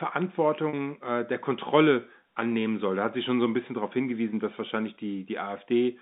Verantwortung äh, der Kontrolle annehmen soll. Da hat sie schon so ein bisschen darauf hingewiesen, dass wahrscheinlich die, die AfD